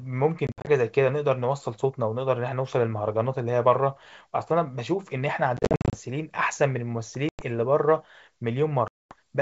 ممكن بحاجه زي كده نقدر نوصل صوتنا ونقدر ان احنا نوصل للمهرجانات اللي هي بره اصلا انا بشوف ان احنا عندنا ممثلين احسن من الممثلين اللي بره مليون مره